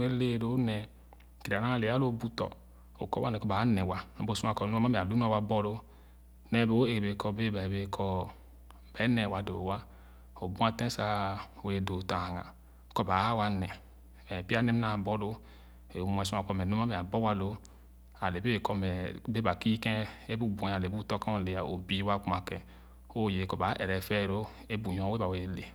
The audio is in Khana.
e lẽẽ loo nee kere anaa le ale aloo bu tɔn o kɔ wa mɛ kɔ waa ne wa nyo bee sua kɔ lua na mɛ aiu nu a waa bor loo nee bee e bee kɔ bèè kɔ ba e nee wa doowo o buɛten sa wɛɛ doo tanga kɔ ba aa ura ne mɛ pya nee naa borloo a muɛ sa kɔ mm mɛ bee ba kü ken abu buɛ ale bu tɔ ken o le ah o büwa kuma ken o ye kɔ ba ɛrɛ ɛfeeloo e bu nyo ue ba wɛɛ le